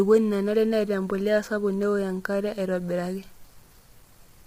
enkulupuoni nanare neata empuliya sapuk newok enkare aitobiraki.